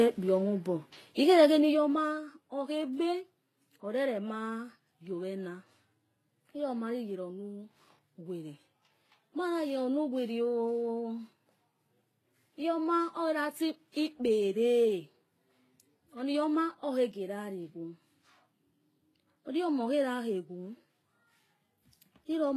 mirekpa iyoma obo. ikhole ami iyoma olehegbe oreroma yowena. iloma li yelo nu uwele. ilomagelo nu uwele oh iyoma olatsi ekphe elo. oni iyoma okhegeyqlikhu oni iyomo okhela khekhu